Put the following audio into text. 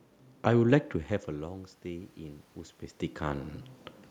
I Would like to Have A Long stay in Uzbekistan